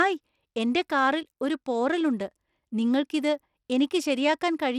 Hi! എന്‍റെ കാറിൽ ഒരു പോറൽ ഉണ്ട്, നിങ്ങൾക്ക് ഇത് എനിക്ക് ശരിയാക്കാൻ